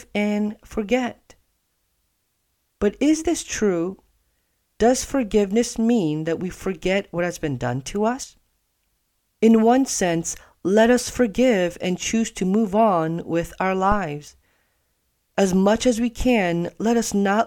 and forget. But is this true? Does forgiveness mean that we forget what has been done to us? In one sense, let us forgive and choose to move on with our lives. As much as we can, let us not